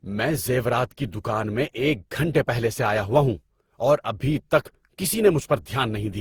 میں زیورات کی دکان میں ایک گھنٹے پہلے سے آیا ہوا ہوں اور ابھی تک کسی نے مجھ پر دھیان نہیں